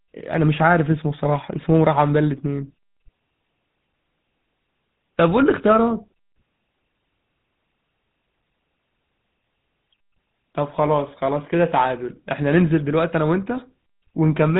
انا مش عارف اسمه بصراحه اسمه راح عن بال الاتنين طب قول لي اختيارات طب خلاص خلاص كده تعادل احنا ننزل دلوقتي انا وانت ونكملها